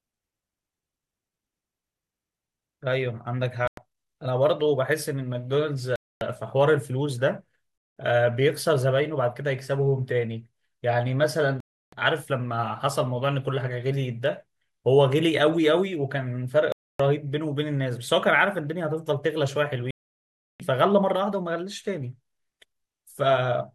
ايوه عندك حق انا برضو بحس ان ماكدونالدز آه، في حوار الفلوس ده آه، بيخسر زباينه بعد كده يكسبهم تاني يعني مثلا عارف لما حصل موضوع ان كل حاجه غليت ده هو غلي قوي قوي وكان فرق رهيب بينه وبين الناس بس هو كان عارف إن الدنيا هتفضل تغلى شويه حلوين فغلى مره واحده وما غلاش تاني ف